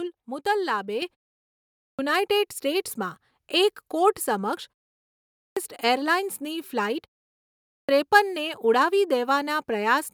મુતલ્લાબે United સ્ટેટ્સમાં એક court સમક્ષ એરલાઇન્સની ફ્લાઇટ ત્રેપનને ઉડાવી દેવાના પ્રયાસના